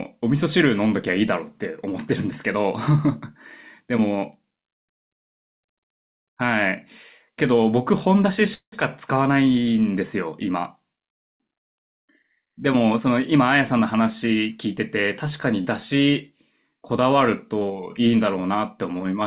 う、お味噌汁飲んどきゃいいだろうって思ってるんですけど、でも、はい。けど、僕、本出ししか使わないんですよ、今。でも、その、今、あやさんの話聞いてて、確かに出し、こだわるといいんだろうなって思いま